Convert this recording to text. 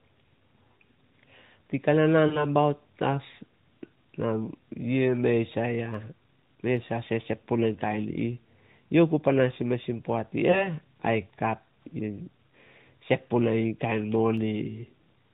Kana naan nambaout as yei, mei sai ah. Mei sai sesep puna kain i ih. Youh ku panas in mes in poat i ai kap. Sep puna kain moni ih.